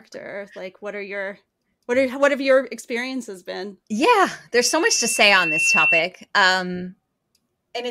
character like what are your what are what have your experiences been? Yeah, there's so much to say on this topic. Um and